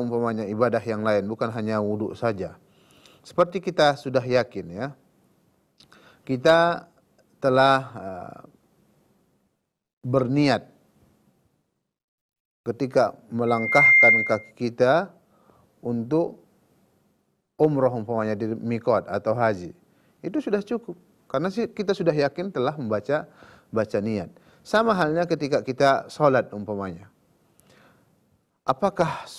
umpamanya ibadah yang lain bukan hanya wudhu saja. Seperti kita sudah yakin ya, kita telah eh, berniat ketika melangkahkan kaki kita untuk umroh umpamanya di mikot atau haji itu sudah cukup karena kita sudah yakin telah membaca baca niat sama halnya ketika kita sholat umpamanya apakah